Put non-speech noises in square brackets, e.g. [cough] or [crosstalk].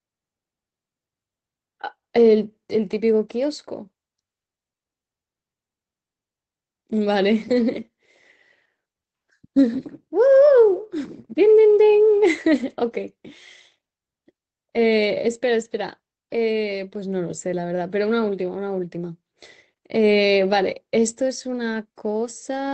El, el típico kiosco, vale. [laughs] [laughs] ¡Woo! ¡Ding, ding, ding! [laughs] Ok. Eh, espera, espera. Eh, pues no lo sé, la verdad, pero una última, una última. Eh, vale, esto es una cosa